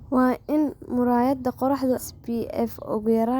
Waa in muraayadda qorraxdu SPF ugu yaraan